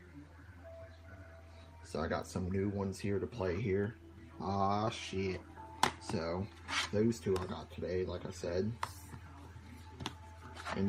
So I got some new ones here to play here. Ah, shit. So those two I got today, like I said. And